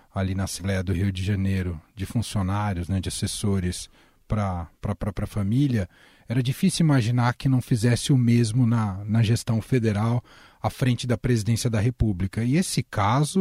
ali na Assembleia do Rio de Janeiro de funcionários, né, de assessores para a própria família, era difícil imaginar que não fizesse o mesmo na, na gestão federal à frente da presidência da República. E esse caso